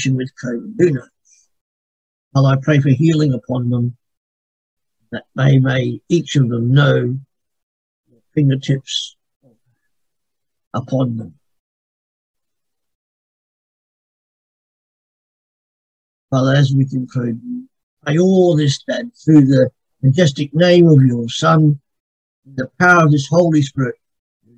with COVID, who knows? While I pray for healing upon them, that they may, each of them, know the fingertips upon them. Father, as we conclude, may all this, Dad, through the majestic name of your Son, the power of this Holy Spirit